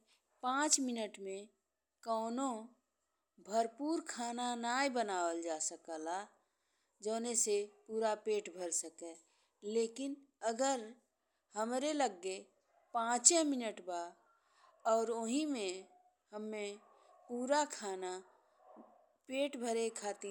पाँच मिनट में कउनो भरपूर खाना नहीं बनावल जा सकेला जऊन से पूरा पेट भरी सके लेकिन अगर हमरे लगे पाँचे मिनट बा और ओही में हम्मे पूरा खाना पेट भरे खातिन